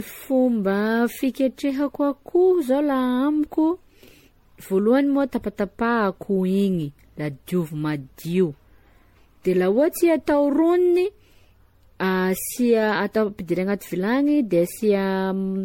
fomba fiketrehako akoho zao laha amiko: voalohany moa tapatapaha akoho igny, la diovy madio; de laha ohatsy i atao rony, asia atao ampidiry agnaty vilagny de asia